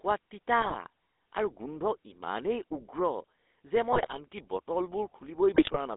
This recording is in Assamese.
সোৱাদ তিতা আৰু গোন্ধ ইমানেই উগ্ৰ যে মই আনকি বটলবোৰ খুলিবই বিচৰা